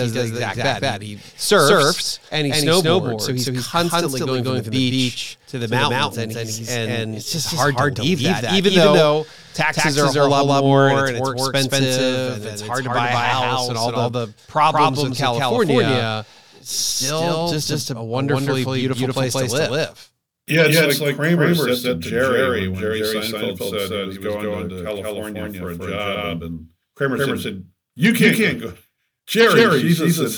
he does the exact that. He surfs and he snowboards, so he's constantly going from the beach to the mountains and he's and it's just hard to leave that even though taxes are a whole lot more and it's more expensive and it's hard to buy a house and all the problems with California it's still just a, a wonderfully beautiful place to live yeah it's like Kramer said to Jerry when Jerry Seinfeld said he was going to California for a job and Kramer said you can't go Jerry she's a